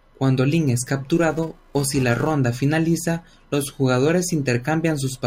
Cuando Link es capturado, o si la ronda finaliza, los jugadores intercambian sus